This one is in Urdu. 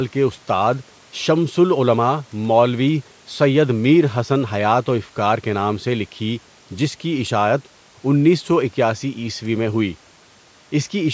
کے استاد شمس العلماء مولوى سيد میر حسن حیات و افکار کے نام سے لکھی جس کی اشاعت انیس سو اکیاسی عیسوی میں ہوئی، اس کی